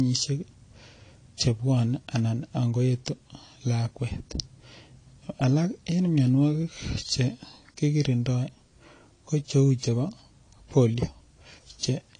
kenyishek chebwone ana ankoetu lakwet. Alak en mionwokik chekikirindo ko cheu chebo polio cheyoe